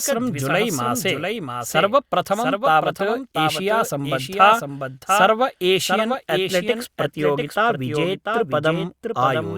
दशाधिकद्विसहस्रं जुलैमासे, सर्वप्रथमं तावत् एशियासम्बद्धा सर्वएशियन्एथ्लेटिक्स् प्रतियोगिताविजेतृपदम्